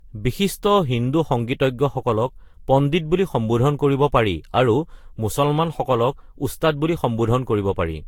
বিশিষ্ট হিন্দু সংগীতজ্ঞসকলক পণ্ডিত বুলি সম্বোধন কৰিব পাৰি, আৰু মুছলমানসকলক উস্তাদ বুলি সম্বোধন কৰিব পাৰি।